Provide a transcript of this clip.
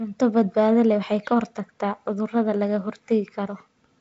Cunto badbaado leh waxay ka hortagtaa cudurrada laga hortagi karo.